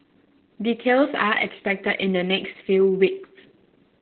details are expected in the next few weeks